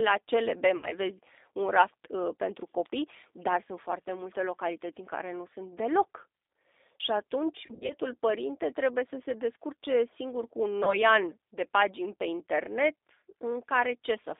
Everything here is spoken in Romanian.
La CLB vezi un raft uh, pentru copii, dar sunt foarte multe localități în care nu sunt deloc. Și atunci bietul părinte trebuie să se descurce singur cu un noian de pagini pe internet în care ce să